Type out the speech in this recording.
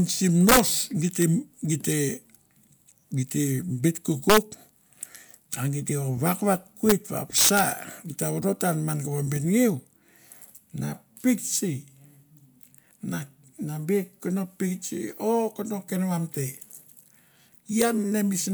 sim ngous, gie te, gie te, gie te beit kokouk a gie te vakvakoit va vasa gie ta vorotan man kovo benengeu nia peuktse, nia, nia, be kono peuktse or kono kengvamte. Ian ne mi